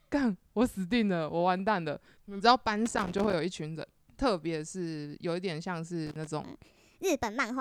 干，我死定了，我完蛋了。你知道班上就会有一群人，特别是有一点像是那种日本漫